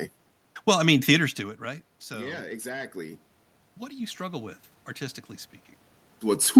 Well, I mean, theaters do it, right? So Yeah, exactly. What do you struggle with artistically speaking? Well, two